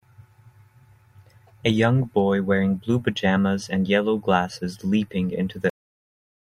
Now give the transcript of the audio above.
A young boy wearing blue pajamas and yellow glasses leaping into the